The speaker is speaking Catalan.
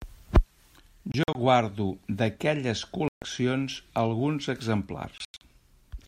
Jo guarde d'aquelles col·leccions alguns exemplars.